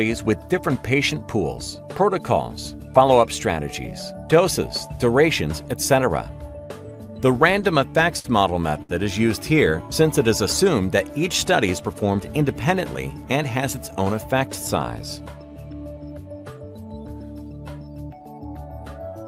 with different patient pools, protocols, follow-up strategies, doses, durations, etc. The random effects model method is used here since it is assumed that each study is performed independently and has its own effect size.